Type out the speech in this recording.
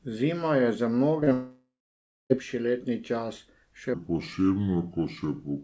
Zima je za mnoge najlepši letni čas, še posebno ko se